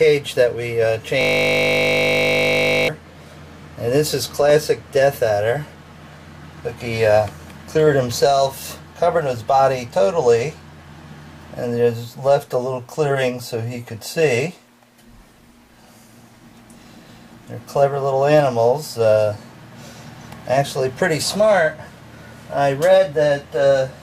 cage that we uh, changed And this is classic death adder. He uh, cleared himself, covered his body totally, and just left a little clearing so he could see. They're clever little animals, uh, actually pretty smart. I read that uh,